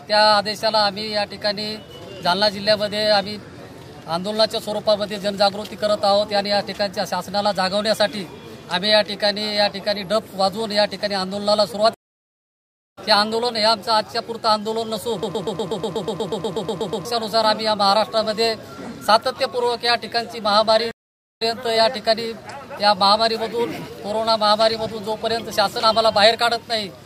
त्या आदेशाला आम्ही या ठिकाणी जालना जिल्ह्यामध्ये आम्ही आंदोलनाच्या स्वरूपामध्ये जनजागृती करत आहोत आणि या ठिकाणच्या शासनाला जागवण्यासाठी आम्ही या ठिकाणी या ठिकाणी डप वाजवून या ठिकाणी आंदोलनाला सुरुवात हे आंदोलन हे आमचं आजच्या पुरतं आंदोलन नसून आदेशानुसार आम्ही या महाराष्ट्रामध्ये सातत्यपूर्वक या ठिकाणची महामारी जोपर्यंत या ठिकाणी या महामारीमधून कोरोना महामारीमधून जोपर्यंत शासन आम्हाला बाहेर काढत नाही